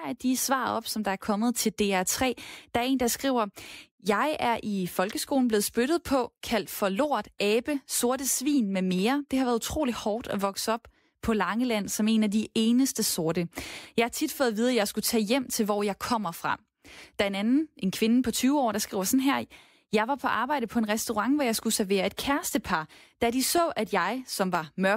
af de svar op, som der er kommet til DR3. Der er en, der skriver, jeg er i folkeskolen blevet spyttet på, kaldt for lort, abe, sorte svin med mere. Det har været utrolig hårdt at vokse op på Langeland som en af de eneste sorte. Jeg har tit fået at vide, at jeg skulle tage hjem til, hvor jeg kommer fra. Der er en anden, en kvinde på 20 år, der skriver sådan her, jeg var på arbejde på en restaurant, hvor jeg skulle servere et kærestepar. Da de så, at jeg, som var mørk